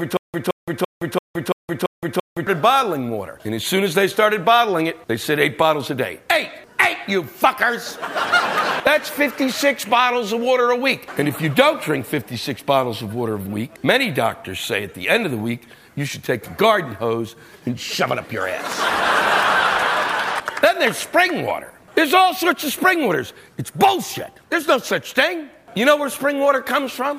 ever started bottling water. And as soon as they started bottling it, they said eight bottles a day. Eight! Eight, you fuckers! That's 56 bottles of water a week. And if you don't drink 56 bottles of water a week, many doctors say at the end of the week, you should take a garden hose and shove it up your ass. then there's spring water. There's all sorts of spring waters. It's bullshit. There's no such thing. You know where spring water comes from?